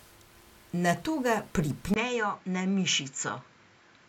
Nato ga pripnejo na mišico.